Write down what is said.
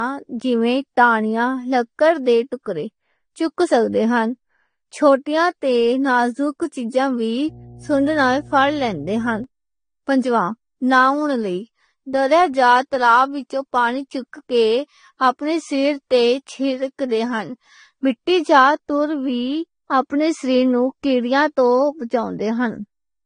جیویں ٹانیاں، لکڑ دے ٹکڑے چک سک دے ہن۔ چھوٹیاں تے نازک چیزاں بھی سونڈ نال پھڑ لین دے ہن۔ پنجواں، نہاون لئی دریا جاں تالاب وچ پانی چک کے اپنے سریر تے چھینٹے کردے ہن۔ مٹی جاں کیچڑ بھی اپنے سریر نوں کیڑیاں توں بچاؤن لئی لاؤندے ہن۔